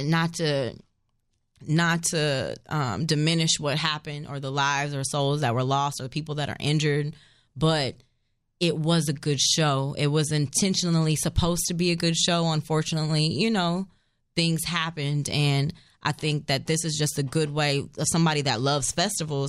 not to not to um, diminish what happened or the lives or souls that were lost or people that are injured, but it was a good show. It was intentionally supposed to be a good show. Unfortunately, you know, things happened. And I think that this is just a good way of somebody that loves festivals.